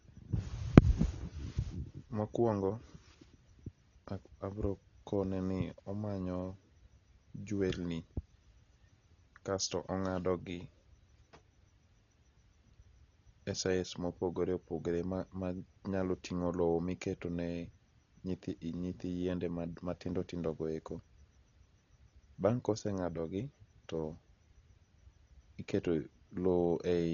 Mokuongo abiro kone ni omanyo juelni, kasto ong'ado gi e size mopogore opogore manyalo ting'o lowo miketo ni nyithi yiende matindo tindo goeko. Bang' kose ng'ado gi to iketo lowo eiye.